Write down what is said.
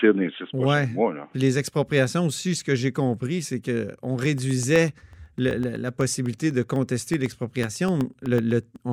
dans les six mois. Les expropriations aussi, ce que j'ai compris, c'est qu'on réduisait la, possibilité de contester l'expropriation. on